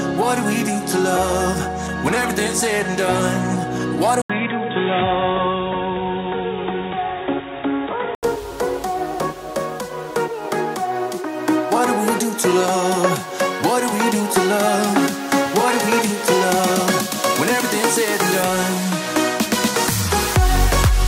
What do we do to love? When everything's said and done, what do we do to love? What do we do to love? What do we do to love? What do we need to love when everything's said and done?